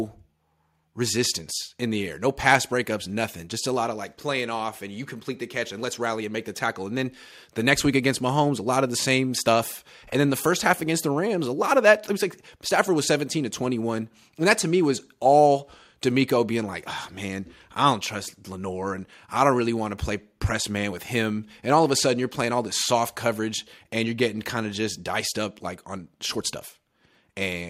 resistance in the air, no pass breakups, nothing. Just a lot of like playing off and you complete the catch and let's rally and make the tackle. And then the next week against Mahomes, a lot of the same stuff. And then the first half against the Rams, a lot of that. It was like Stafford was 17 to 21. And that to me was all DeMeco being like, oh man, I don't trust Lenoir and I don't really want to play press man with him. And all of a sudden you're playing all this soft coverage and you're getting kind of just diced up like on short stuff. And